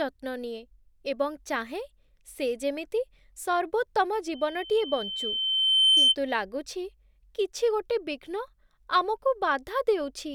ଯତ୍ନ ନିଏ ଏବଂ ଚାହେଁ ସେ ଯେମିତି ସର୍ବୋତ୍ତମ ଜୀବନଟିଏ ବଞ୍ଚୁ, କିନ୍ତୁ ଲାଗୁଛି କିଛି ଗୋଟେ ବିଘ୍ନ ଆମକୁ ବାଧା ଦେଉଛି।